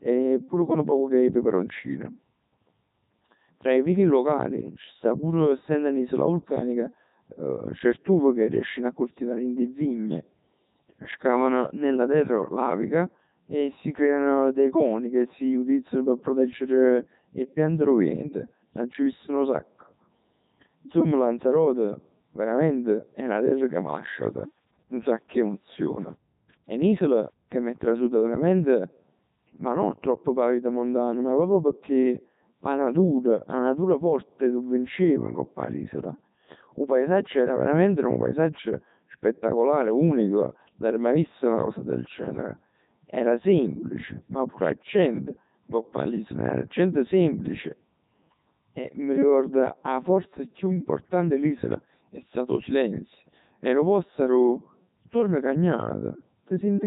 E pur cu nu poc 'e peperoncin. Tra i vini locali, c' sta pur, essendo n'isola vulcanica, certa uva ca riesceno a coltivà dint 'e vigne. Scavano nella terra lavica e si creano dei coni che si utilizzano p' proteggere 'e piante d' 'o vient. N'aggio viste nu sacc. Secondo me Lanzarote è veramente 'na terra ca m' lascia nu sacc 'e emozion. È n'isola che m'è trasut verament, ma no troppo p' 'a vita mondana, ma proprj pecchè p' 'a natur, 'a natura forte ca vincev ngopp 'a l'isola. 'O paesaggio era verament nu paesaggio spettacolare, unico. Nun l'er maje vista 'na cosa del genere. Era semplice, ma pure 'a gent ngopp 'a l'isola, era semplice. E mi ricordo 'a forza chiù importante 'e l'isola è stato 'o silenzio. È nu post arò tuorn cagnat. T' sient